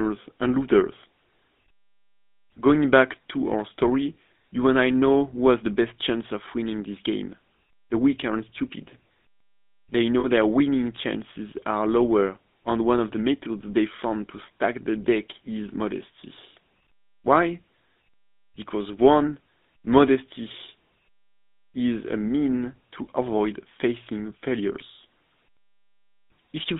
winners and losers. Going back to our story, you and I know who has the best chance of winning this game. The weak aren't stupid. They know their winning chances are lower, and one of the methods they found to stack the deck is modesty. Why? Because 1. Modesty is a mean to avoid facing failures. If you